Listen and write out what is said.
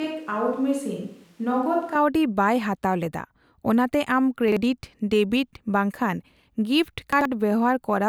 out machine ᱱᱚᱜᱚᱫ ᱠᱟᱹᱣᱰᱤ ᱵᱟᱭ ᱦᱟᱛᱟᱣ ᱞᱮᱫᱟ, ᱚᱱᱟᱛᱮ ᱟᱢ ᱠᱮᱨᱰᱤᱴ, ᱰᱮᱵᱤᱴ ᱵᱟᱝᱠᱷᱟᱱ ᱜᱤᱯᱷᱚᱴ ᱠᱟᱨᱰ ᱵᱮᱣᱦᱟᱨ ᱠᱚᱨᱟᱣ